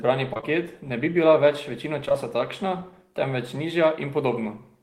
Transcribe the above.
izbrani paket ne bi bila več večino časa takšna, temveč nižja, in podobno.